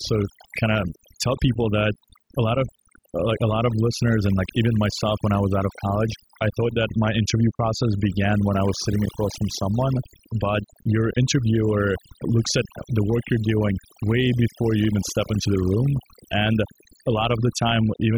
also kind of tell people that a lot of uh, like a lot of listeners and like even myself when I was out of college, I thought that my interview process began when I was sitting across from someone but your interviewer looks at the work you're doing way before you even step into the room. And a lot of the time, even